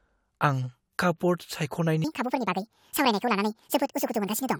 आं कापब'र्ड सायख'नायनि खाबुफोरनि बागै सावरायनायखौ लानानै जोबोद उसुखुथु मोनगासिनो दं।